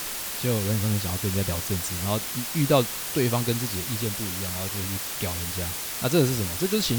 交友软体上面想要跟人家聊政治，然后一遇到。对方跟自己的意见不一样，然后就去屌人家，那这个是什么？这就是情